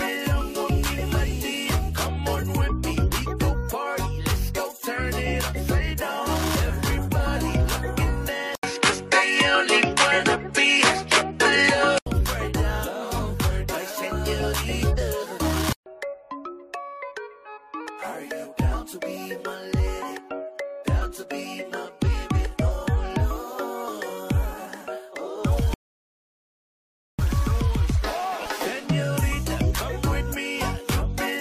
belong with Come on with me, we go party. Let's go turn it Everybody looking at they only wanna be. low, Are you down to be my lady? Down to be my